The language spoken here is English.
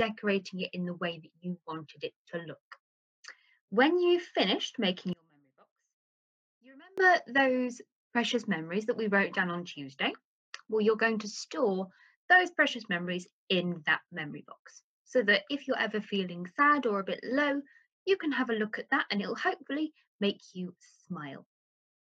decorating it in the way that you wanted it to look. When you've finished making your memory box, you remember those precious memories that we wrote down on Tuesday? well, you're going to store those precious memories in that memory box so that if you're ever feeling sad or a bit low, you can have a look at that and it'll hopefully make you smile.